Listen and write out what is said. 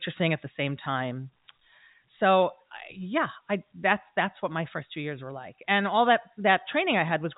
waitressing at the same time. So yeah, I that's that's what my first two years were like. And all that that training I had was